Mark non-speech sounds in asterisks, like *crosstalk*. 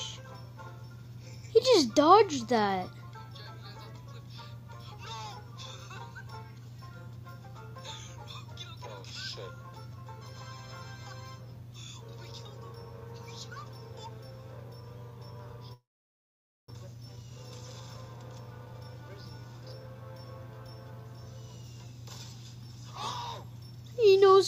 *gasps* He just dodged that. he no